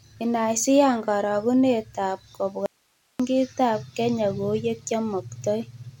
Inaisiiyaan karogunetap gbp kobwa silingitap Kenya kou yekyaamoktoi